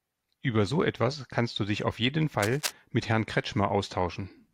Über so etwas kannst du dich auf jeden Fall mit Herrn Kretschmer austauschen.